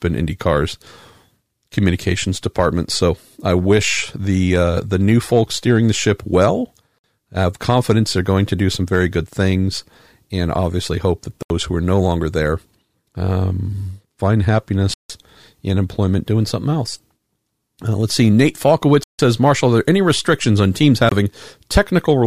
been IndyCar's communications department. So I wish the uh, the new folks steering the ship well. I have confidence they're going to do some very good things, and obviously hope that those who are no longer there um, find happiness in employment doing something else. Uh, let's see. Nate Falkowitz says, Marshall, are there any restrictions on teams having technical